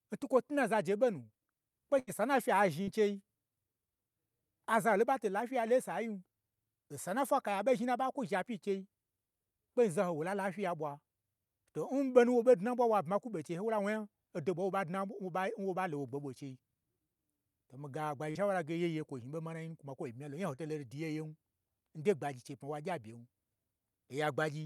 n twukwo twu n na zaje ɓonu, kpe knyi nsa n nafyi a azhni nchei, aza holo n ɓato n lafyiya lo n sa yin, nsa nna fwa kaya ɓozhi, n na ɓa kwo zha pyi n chei, kpe zaho wo ka lafyiya ɓwa, ton ɓonu nwo ɓo dnaɓwa wa bma kwu ɓe n chei, wola wo nya odo ɓwa dna n wo ɓanwo ɓa low gbe ɓwo n chei, to miga gbagyi shaura ge yeye kwo zhni ɓomanai nu kwuma kwo bmyalo, nya ho to lo ndwu yeyen, n dai gbagyi chei pma wa gya byen, oya gbagyi